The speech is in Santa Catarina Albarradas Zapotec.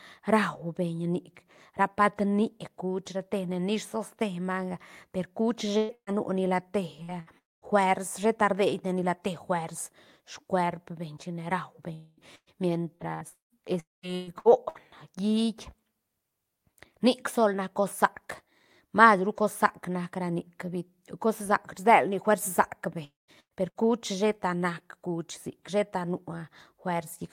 rau beñ nic ra patni kuch ra tene nish toste manga per kuch sheta nu nila te fuers sheta rdeine ni la te fuers scuerp beñ chine raubeñ mientras goon hiit nic sol nac cos sac masru cos sac nac ra nic vit- cos sac rselnic fuers sac beñ per kuch sheta nac kuch sic sheta nua fuers llic